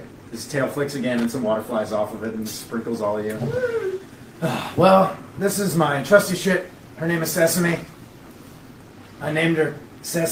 His tail flicks again and some water flies off of it and sprinkles all of you. Ah, well, this is my trusty ship. Her name is Sesame. I named her Sesame